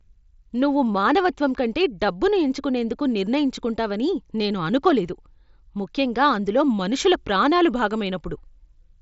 నువ్వు మానవత్వం కంటే డబ్బును ఎంచుకునేందుకు నిర్ణయించుకుంటావని నేను అనుకోలేదు ముఖ్యంగా అందులో మనుషుల ప్రాణాలు భాగమైనప్పుడు.